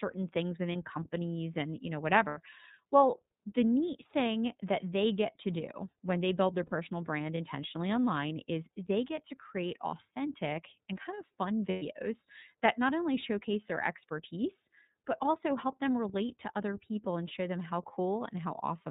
certain things within companies and, you know, whatever. Well, the neat thing that they get to do when they build their personal brand intentionally online is they get to create authentic and kind of fun videos that not only showcase their expertise, but also help them relate to other people and show them how cool and how awesome